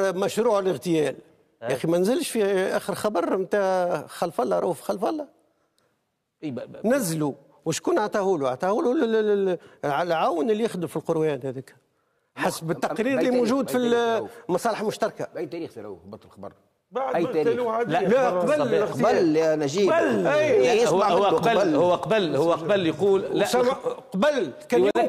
كده. مشروع الاغتيال يا اخي ما نزلش في اخر خبر نتاع خلف الله رؤوف خلف الله نزلوا وشكون عطاه له؟ عطاه له العون اللي يخدم في القرويان هذاك حسب التقرير اللي موجود في المصالح المشتركه باي تاريخ سالوه هبط الخبر بعد اي تاريخ لا, لا قبل قبل يا نجيب قبل هو هو, هو قبل هو قبل هو قبل يقول لا قبل كان